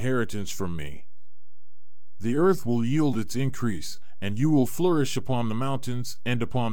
inheritance from me. The earth will yield its increase, and you will flourish upon the mountains and upon